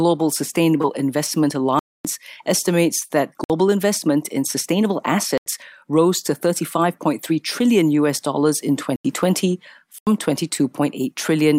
Global Sustainable Investment Alliance estimates that global investment in sustainable assets rose to 35.3 trillion US dollars in 2020 from 22.8 trillion